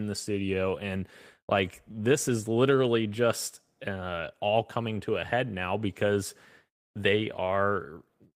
the studio. And like, this is literally just uh, all coming to a head now because they are